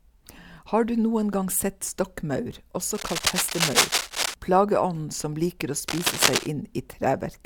Har du noen gang sett stokkmaur, også kalt hestemaur, plageånden som liker å spise seg inn i treverket?